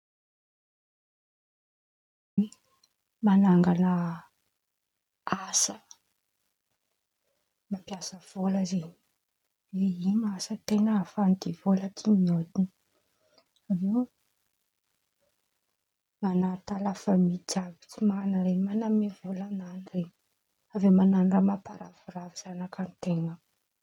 manangan̈a asa mampiasa vôla zen̈y oe ino asa ten̈a afahan̈y ity vôla ty miodon̈o, avy eo man̈ataha lafamy jiàby tsy man̈ana ren̈y man̈amia vôla an̈any ren̈y, avy eo man̈ano raha mamparavoravo zanakà ten̈a.